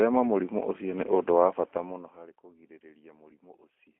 mũrimũ ũcio nĩ ũndũ wa bata mũno harĩ kũgirĩrĩria mũrimũ ũcio.